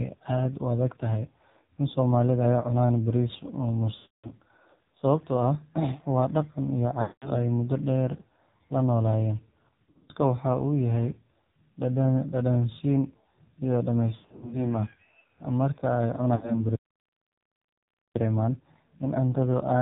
aad u adag tahay in somalida aay cunaan bariis moos sababta oo ah waa daqan iyo aay mudo deer la nolayeen, mooska waxaa uu yahay dadan siin iyo dameestir marka aay cunayan bariiska dareeman in cuntadu